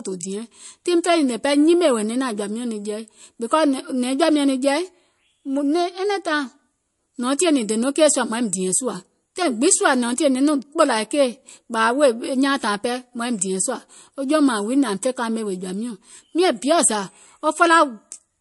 tɔ̀ɔ̀tù dìɛŋ, tii miŋ fè ngèè pɛɛ nyimèè wèè nyɛ̀iŋ nȧȧŋ jɔ̀ȧ miɔ̀ŋ naŋ jɛi, because nyɛ̀iŋ jɔ̀ȧ miɔ̀ŋ niŋ jɛi, anytime nyɛ̀nɔɔŋ tìyèe dè nɔŋ keì sùȧ mùŋ yȧim dìɛ̀ŋ sùȧ, taìŋ gbiŋ sùȧ nyɛ̀nɔɔŋ tìyèe naŋ nɔŋ kpòlȧ keì, ɓȧȧ wèè nyaȧtȧaŋ pɛɛ mùŋ yȧim dìɛ̀ŋ sùȧ, wo jɔùŋ mȧȧŋ wii nȧŋ mìŋ fè kaamè wèè jɔ̀ȧ miɔ̀ŋ, miȧŋ biɔ̀ zȧ wo felaa